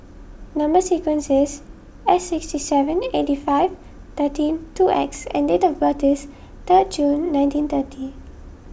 Number Sequence is S sixty seven eighty five thirteen two X and date of birth is third June nineteen thirty